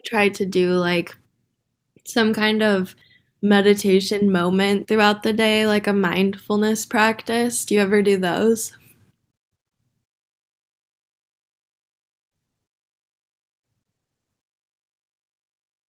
try to do like some kind of meditation moment throughout the day, like a mindfulness practice. Do you ever do those?